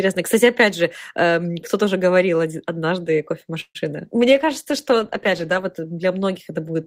Интересно. Кстати, опять же, эм, кто тоже говорил однажды кофемашина. Мне кажется, что, опять же, да, вот для многих это будет